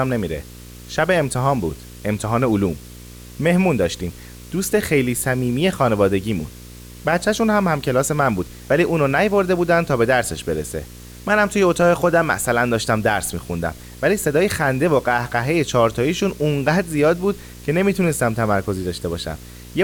نمیره شب امتحان بود امتحان علوم مهمون داشتیم دوست خیلی صمیمی خانوادگیمون بچهشون هم هم کلاس من بود ولی اونو نیورده بودن تا به درسش برسه منم توی اتاق خودم مثلا داشتم درس میخوندم ولی صدای خنده و قهقهه چارتاییشون اونقدر زیاد بود که نمیتونستم تمرکزی داشته باشم یه